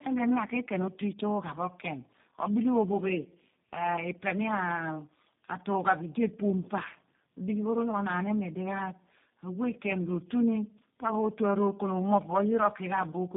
abile ra ki khen otu iitugha pho khen obile ophophe ipe mi atugha bo idi epuom pa odighi pho ru logh naan imi dighaagh awe khen ro tu nipa pho otu arokonom mo opo pho yoor ro ki gha bo